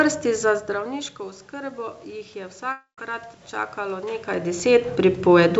vrsti za zdravniško oskrbo jih je vsakokrat čakalo nekaj deset, pripoveduje